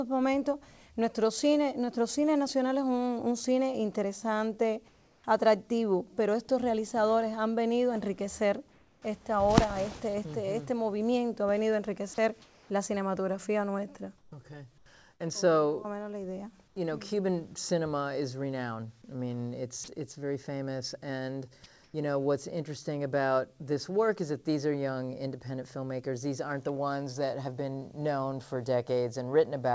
momentos, nuestro cine, nuestro cine nacional es un, cine interesante, atractivo, pero estos realizadores han venido a enriquecer esta hora este, este, este movimiento ha venido a enriquecer la cinematografía nuestra. Okay. And so, you know, Cuban cinema is renowned. I mean, it's, it's very famous and... you know, what's interesting about this work is that these are young independent filmmakers. These aren't the ones that have been known for decades and written about,